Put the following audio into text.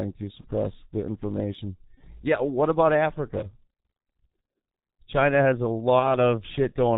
to suppress the information. Yeah, what about Africa? China has a lot of shit going